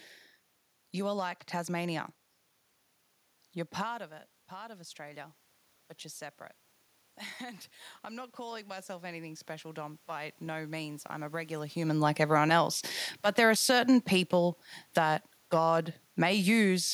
You are like Tasmania. You're part of it, part of Australia, but you're separate. And I'm not calling myself anything special, Dom, by no means. I'm a regular human like everyone else. But there are certain people that God may use